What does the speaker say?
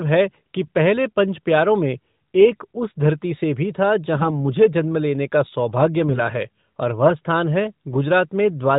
है कि पहले पंच प्यारों में एक उस धरती से भी था जहां मुझे जन्म लेने का सौभाग्य मिला है और वह स्थान है गुजरात में